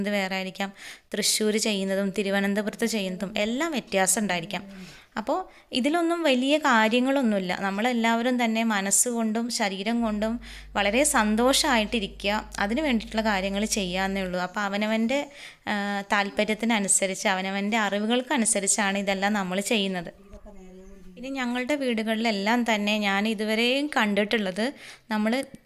വേറെ ആയിരിക്കാം തൃശ്ശൂർ ചെയ്യുന്നതും തിരുവനന്തപുരത്ത് ചെയ്യുന്നതും എല്ലാം വ്യത്യാസം ഉണ്ടായിരിക്കാം അപ്പോൾ ഇതിലൊന്നും വലിയ കാര്യങ്ങളൊന്നുമില്ല നമ്മളെല്ലാവരും തന്നെ മനസ്സുകൊണ്ടും ശരീരം കൊണ്ടും വളരെ സന്തോഷമായിട്ടിരിക്കുക അതിന് വേണ്ടിയിട്ടുള്ള കാര്യങ്ങൾ ചെയ്യാമെന്നേ ഉള്ളൂ അപ്പോൾ അവനവൻ്റെ താല്പര്യത്തിനനുസരിച്ച് അവനവൻ്റെ അറിവുകൾക്കനുസരിച്ചാണ് ഇതെല്ലാം നമ്മൾ ചെയ്യുന്നത് ഇനി ഞങ്ങളുടെ വീടുകളിലെല്ലാം തന്നെ ഞാൻ ഇതുവരെയും കണ്ടിട്ടുള്ളത് നമ്മൾ